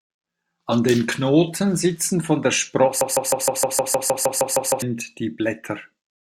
An den Knoten sitzen von der Sprossachse abstehend die Blätter.